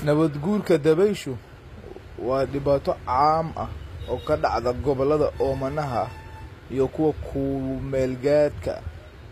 Nabaad-guurka dabayshu waa dhibaato caam ah oo ka dhacda gobollada oomanaha ah iyo kuwa ku-meel-gaadhka ah.